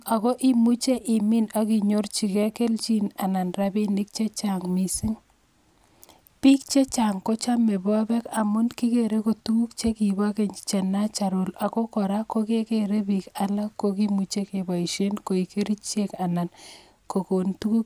ako imuche imin ak inyorchigei kelchin, biik chechang kochome bobek, kigeere KO tuguk chekibo keny che natural ako kora ko geere bik alak ko kerichik anan ko kokoon tuguuk